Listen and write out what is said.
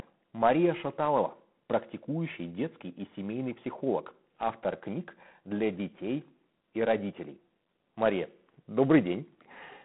Мария Шаталова, практикующий детский и семейный психолог, автор книг для детей и родителей. Мария, добрый день.